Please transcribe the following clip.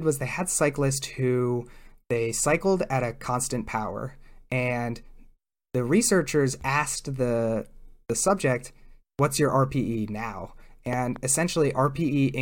was they had cyclists who they cycled at a constant power, and the researchers asked the the subject, "What's your RPE now?" And essentially, RPE